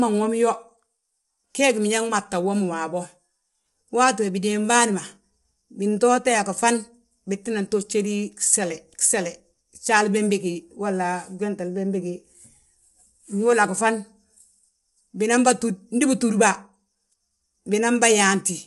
ma nwomi yo, gee gi biñaŋ maa tta wom waabo. Waati we bidéem bâan ma bintoote a gifan, bitinan to jédi gsele, gsele, gjaal bembege. Walla gwentele bembege, nyóolagifan, binanbà túd, ndi bitúdbà, binanbà yaanti.